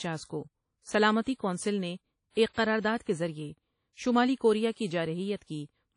پنچاس کو سلامتی کونسل نے ایک قرارداد کے ذریعے شمالی کوریا کی جارحیت کی